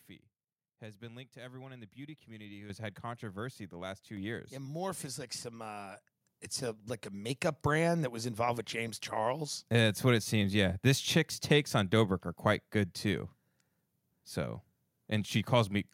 Has been linked to everyone in the beauty community who has had controversy the last two years. Yeah, Morph is like some. Uh, it's a like a makeup brand that was involved with James Charles. that's what it seems. Yeah, this chick's takes on Dobrik are quite good too. So, and she calls me